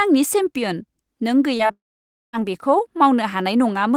आंनि चेम्पियन! नों गैयाब्ला आं बेखौ मावनो हानाय नङामोन।